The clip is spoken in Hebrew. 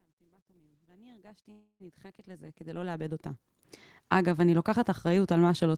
אולטימטומים, ואני הרגשתי נדחקת לזה כדי לא לאבד אותה. אגב, אני לוקחת אחריות על מה שלא